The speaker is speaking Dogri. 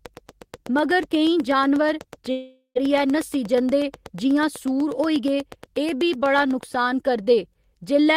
मगर केईं जानवर डरियै नस्सी जंदे जि'यां सूऽर होई गे एह् बी बड़ा नुक्सान करदे जेल्लै